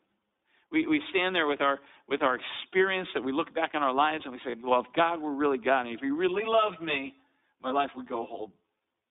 We, we stand there with our, with our experience that we look back on our lives and we say, Well, if God were really God, and if He really loved me, my life would go a whole,